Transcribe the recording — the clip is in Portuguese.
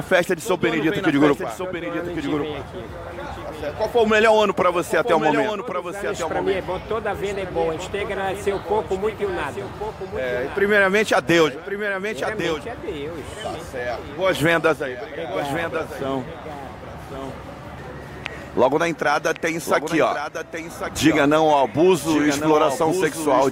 Todo ano vem na festa de São Benedito aqui de Gurupá? Todo ano a gente vem aqui. Tá Qual foi o melhor ano para você até o momento? Todos os anos para mim é bom, toda venda é boa. A gente tem que agradecer o pouco, muito e o nada. É, e primeiramente a Deus, né? Primeiramente a Deus. Tá certo. Boas vendas aí, obrigado. Obrigado. Um abração. Logo na entrada tem isso aqui, ó. Diga não ao abuso e